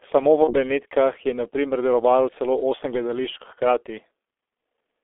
Samo v Benetkah je na primer delovalo celo osem gledališč hkrati!